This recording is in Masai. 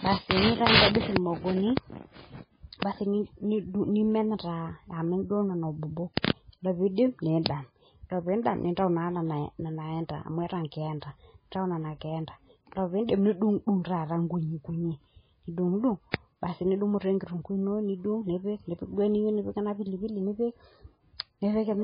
Basi teniyeu taa nintobirr lmuogoni nimen taa amu idee nena bobo, ore piindip niida ore piinda nintau naa nenia keanita amu eeta nkeeenta. Ore piindip nidung'dung' taata nkunii nkunii nidung'dung' basi nidumu taa enkitunguu ino nidung' nipik, nipik duo iniyeu nipik ena pilipili nipik inena